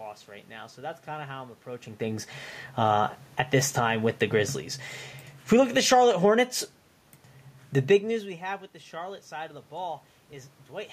costs right now. So that's kind of how I'm approaching things uh, at this time with the Grizzlies. If we look at the Charlotte Hornets, the big news we have with the Charlotte side of the ball is Dwight